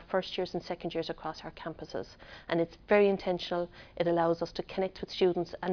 first years and second years across our campuses. And it's very intentional. It allows us to connect with students and